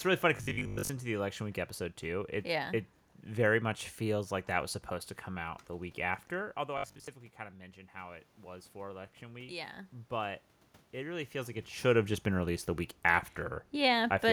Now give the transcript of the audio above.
really funny because if you listen to the election week episode too, it, yeah. it very much feels like that was supposed to come out the week after. Although I specifically kind of mentioned how it was for election week. Yeah. But it really feels like it should have just been released the week after. Yeah. I feel